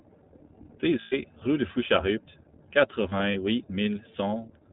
dix-huit rue de Foucharupt, quatre-vingt-huit mille cent